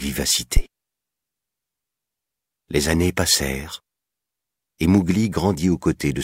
vivacité. Les années passèrent, et Mougli grandit aux côtés de